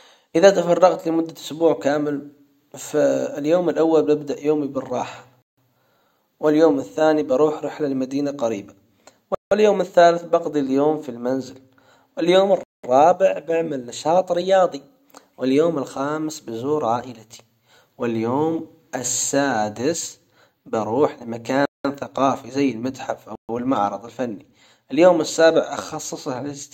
اذا تفرغت لمدة اسبوع كامل فاليوم الاول ببدأ يومي بالراحة واليوم الثاني بروح رحلة للمدينة قريبة واليوم الثالث بقضي اليوم في المنزل اليوم الرابع بعمل نشاط رياضي واليوم الخامس بزور عائلتي واليوم السادس بروح لمكان ثقافي زي المتحف او المعرض الفني اليوم السابع اخصصه